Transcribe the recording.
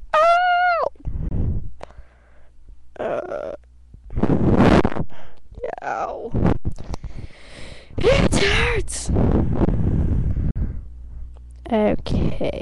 Ow! Oh. Uh. Ow. It hurts! Okay.